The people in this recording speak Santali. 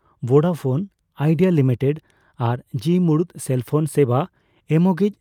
ᱰᱳᱰᱟᱯᱳᱱ ᱟᱭᱰᱤᱭᱟ ᱞᱤᱢᱤᱴᱮᱰ ᱟᱨ ᱡᱤ ᱢᱩᱬᱩᱫ ᱥᱮᱞ ᱯᱳᱱ ᱥᱮᱵᱟ ᱮᱢᱚᱜᱤᱡ